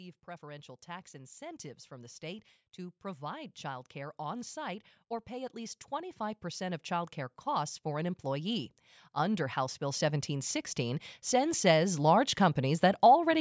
preferential tax incentives from the state to provide childcare on site or pay at least 25% of childcare costs for an employee. Under House Bill 1716, Senn says large companies that already